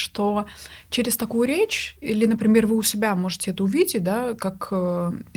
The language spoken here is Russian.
что через такую речь, или, например, вы у себя можете это увидеть, да, как э,